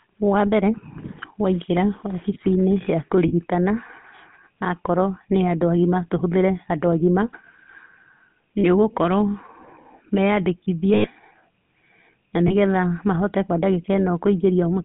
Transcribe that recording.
Wa mbere waingĩra obici-inĩ ya kũrigitana, akorwo nĩ andũ agima tũhũthĩre andũ agima, nĩ ũgũkorwo meyandĩkithie, na nĩgetha mahote kwa ndagĩka ĩno kũingĩrio